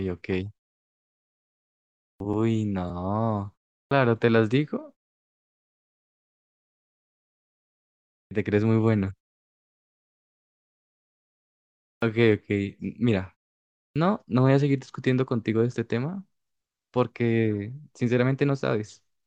ok. Uy, no. Claro, te las digo y te crees muy bueno. Ok, ok. M- Mira, no, no voy a seguir discutiendo contigo de este tema porque sinceramente no sabes.